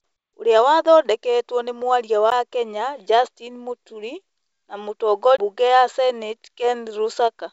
ũrĩa wathondeketwo nĩ mwaria wa ya Kenya, Justin Mũturi, na mũtongoria mbunge ya seneti, Ken Lusaka,